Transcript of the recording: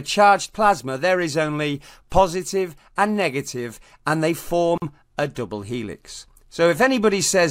charged plasma, there is only positive and negative, and they form a double helix. So if anybody says